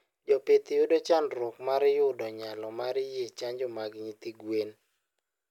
Jopith yudo chandruok mar yudo nyalo mar nyie chanjo mag nyithi gwen